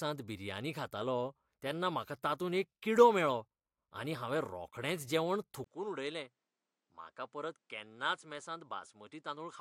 मॅसांत बिरियानी खातालो तेन्ना म्हाका तातूंत एक किडो मेळ्ळो आनी हांवें रोखडेंच जेवण थुंकून उडयलें. म्हाका परत केन्नाच मॅसांत बासमती तांदूळ